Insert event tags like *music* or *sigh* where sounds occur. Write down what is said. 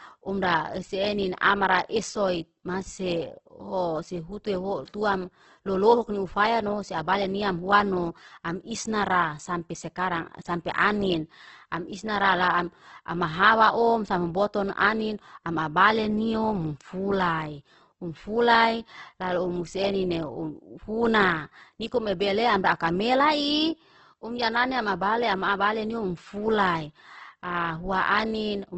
omda esenin amara esoy mase ow sehutu ho tua m lolohok nyufaya no se abale niam huano, am isnara sampe sekarang, sampe anin. Am isnara la amahawa owm sama mboto anin am abali nioum fulai. Um fulai lalo umusenine umfuna, niko mebele amraka melai umyanani amabali amabali amabali nyiumfulai. *hesitation* hua anin